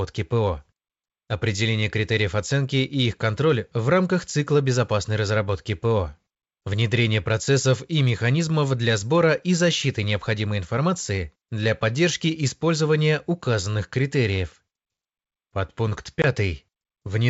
ПО. Определение критериев оценки и их контроль в рамках цикла безопасной разработки ПО. Внедрение процессов и механизмов для сбора и защиты необходимой информации для поддержки использования указанных критериев. Подпункт 5.